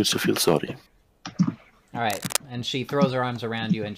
to feel sorry. All right, and she throws her arms around you and